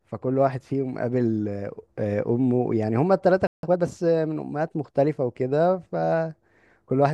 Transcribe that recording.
فكل واحد فيهم قابل آه، أمه يعني هما التلاتة اخوات بس من أمهات مختلفة وكده فكل واحد